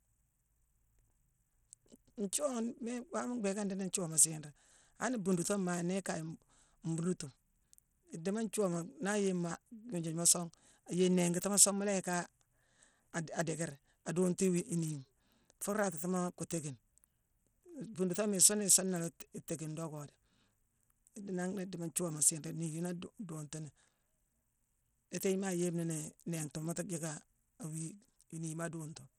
Nthiuuwama miine waama mbhéékani ndii ni nthiuuwama siira: han buundutooma maa nii ikaye mbuundutu, idiimo nthiuuwama naa ayééme ma-gnoojuma song, ayééye néégatima song, mu la yicka a-dickiir, a duuntu-iwii-iiniima. Fuu raatatima goo téékine. Buundutooma, isuune suuna léé-té- téékine docka déé. Nangh na idiimo nthiuuwama siira. Inii yuune naa adu-duuntuni. Nii tééjiima ayéémeni ni niightima, mu tuu jickaa awii, iniima aduuntu.